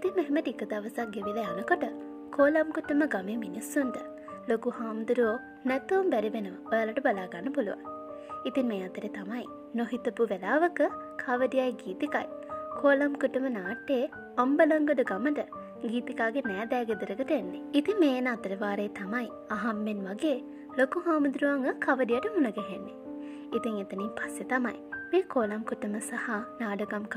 ඉතින් මෙහම ටික දවසක් ගෙවිල යනකොට කෝලම්කොටම ගමේ මිනිස්සුන්ට ලොකු හාමුදුරුවෝ නැත්තවම් බැරිවෙනවා ඔයාලට බලාගන්න පුළුවන්. ඉතින් මේ අතර තමයි නොහිතපු වෙලාවක කවඩියයි ගීතිකයි. කෝලම්කොටම නාට්‍යයේ අම්බලංගොඩ ගමට ගීතිකාගේ නෑදෑගෙදරකට එන්නේ. ඉති මේන අතරවාරේ තමයි අහම්මෙන් වගේ ලොකු හාමුදුරුවන්ග කවඩියට මුණගැහෙන්නේ. ඉතින් එතනින් පස්සෙ තමයි. මේ කෝලම් කුටම සහ නාඩකම්කාරය